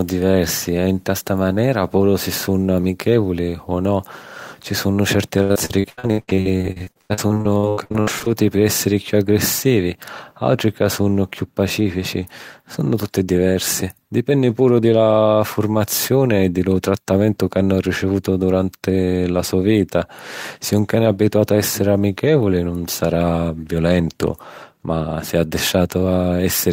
diversi e nta sta manera puru si sunnu amichèvuli o no. Ci sunnu certi razzi di cani ca sunnu canusciuti pi èssiri chiù aggrissivi, àutri ca sunnu chiù pacìfichi. Sunnu tutti diversi. Dipenni puru di la furmazioni e di lu trattamentu ca hannu ricivutu duranti la so vita: si un cani è abituatu a èssiri amichèvuli nun sarà viulentu ma si è addistratu a èssiri